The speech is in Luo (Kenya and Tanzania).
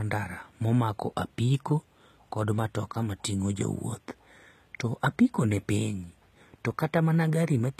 ndara momako apko kod matoka mating'o jowuoth. To apiko ni piny to kata mana gari